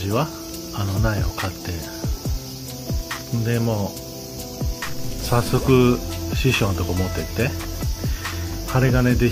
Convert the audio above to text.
時はあの苗を買ってでもう早速師匠のとこ持ってって針金で引